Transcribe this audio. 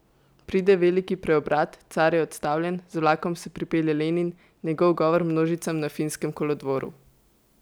Pride veliki preobrat, car je odstavljen, z vlakom se pripelje Lenin, njegov govor množicam na Finskem kolodvoru.